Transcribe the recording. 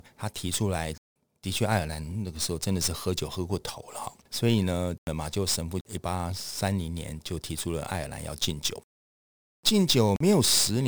他提出来，的确爱尔兰那个时候真的是喝酒喝过头了哈。所以呢，马修神父一八三零年就提出了爱尔兰要禁酒。禁酒没有十